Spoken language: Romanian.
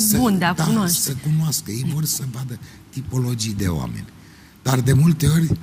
să, de a da, cunoaște. să cunoască. Ei vor să vadă tipologii de oameni. Dar de multe ori